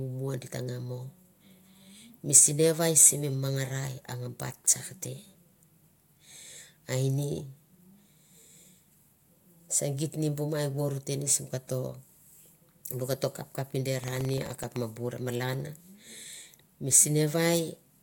mumua di ta ngu mo mi sinevai simi mamangarai ba naa bait tsak segite te ni bu mai vor te ni simi kato bu kato kapikapi de ra ni a kap ma bure malan mi sinevai